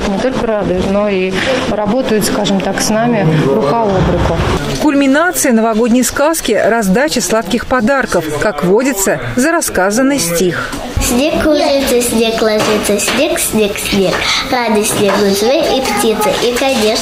не только радуют, но и работают, скажем так, с нами рука об руку. Кульминация новогодней сказки – раздача сладких подарков, как водится, за рассказанный стих. Снег Ложится снег, ложится снег, снег, снег. радость снегу зверь и птицы, и, конечно,